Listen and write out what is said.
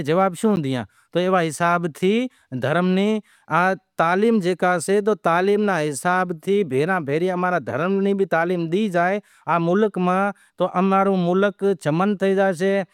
لک وگیرا ہنڑئے پسے ایئے نیں رات رو جنم تھاشے